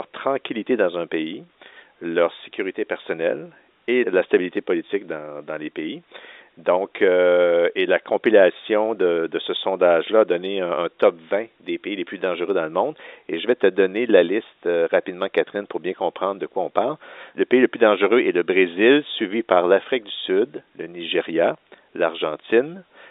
tranquillité dans un pays, leur sécurité personnelle et la stabilité politique dans, dans les pays. Donc, euh, et la compilation de, ce sondage-là a donné un, top 20 des pays les plus dangereux dans le monde. Et je vais te donner la liste euh, rapidement, Catherine, pour bien comprendre de quoi on parle. Le pays le plus dangereux est le Brésil, suivi par l'Afrique du Sud, le Nigeria, l'Argentine,